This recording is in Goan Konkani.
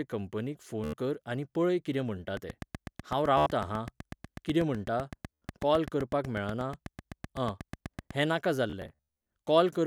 कंपनीक फोन कर आनी पळय कितें म्हणटा तें. हांव रावता हां. कितें म्हणटा? कॉल करपाक मेळना? अँ, हें नाका जाल्लें. कॉल